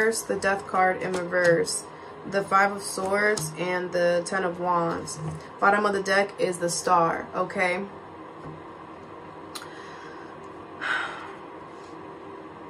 the Death card in reverse the Five of Swords and the Ten of Wands. Bottom of the deck is the Star, okay?